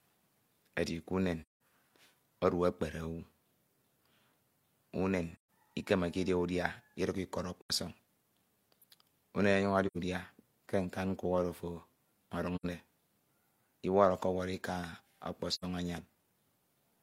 edi k'unen odu ekpere owu unen ikemeke idia udia iduk ikọd ọkpọsọñ unen ọnyuñ adia udia ke nkan nkuk oro ofo ọduñde wọrọkọwọrọ ika nko ọkpọsọñ anyan